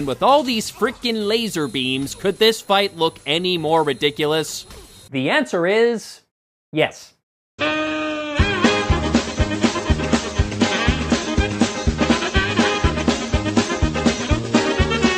with all these freaking laser beams, could this fight look any more ridiculous? The answer is yes.